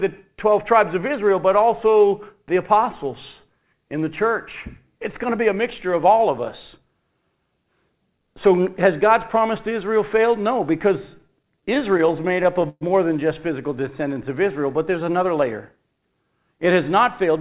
the 12 tribes of Israel, but also the apostles in the church. It's going to be a mixture of all of us. So, has God's promise to Israel failed? No, because Israel's made up of more than just physical descendants of Israel, but there's another layer. It has not failed